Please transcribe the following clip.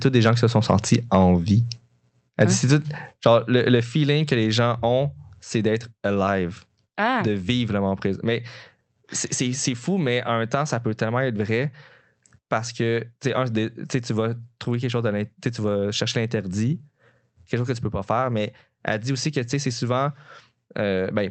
tout des gens qui se sont sentis en vie. Elle dit, c'est tout, genre, le, feeling que les gens ont, c'est d'être alive, ah. de vivre le moment Mais c'est, fou, mais un temps, ça peut tellement être vrai parce que un, tu vas trouver quelque chose, de tu vas chercher l'interdit, quelque chose que tu peux pas faire, mais elle dit aussi que tu c'est souvent, euh, ben